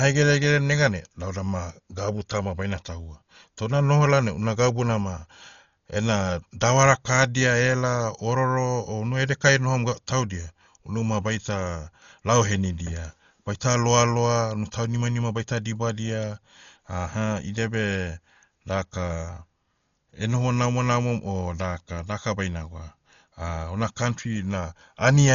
nahegeregerem neganai, laudama, gabu tama baina tahua. Toh na noho lalnai, una gabu nama, ena, davara kahadia ela, ororo, o uno edekai enohom ga- taudia, unuma baita, lao henidia. Baita loaloa, unu taunimanima baita dibadia, aha idia beh, daka, enoho namonamom o daka daka bainagwa, ona kantri na, aniani